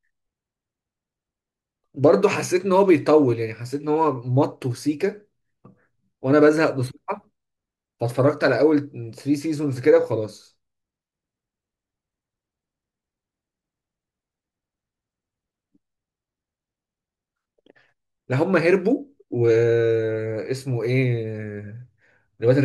برضه حسيت ان هو بيطول يعني حسيت ان هو مط وسيكا وانا بزهق بسرعة فاتفرجت على اول 3 سيزونز كده وخلاص لا هم هربوا واسمه ايه الواد